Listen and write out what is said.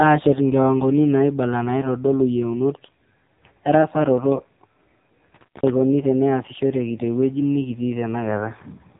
Aashet nkiwangoni naaibala naitodolu yeunot, erasaroto, eneikoni teneasishoreki tewueji netikii teinakata.